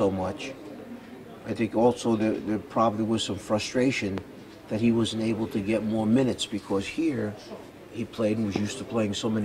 much, I think also there, there probably was some frustration that he wasn't able to get more minutes because here he played and was used to playing so many